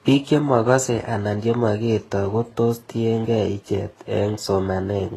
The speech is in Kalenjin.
Pik chemakase anan chemakertoi ko tos tiekei ichet eng'somanet